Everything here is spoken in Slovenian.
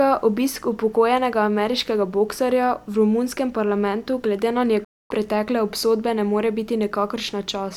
obisk upokojenega ameriškega boksarja v romunskem parlamentu glede na njegove pretekle obsodbe ne more biti nikakršna